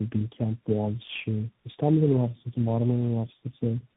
Bilkent, Boğaziçi, İstanbul Üniversitesi, Marmara Üniversitesi,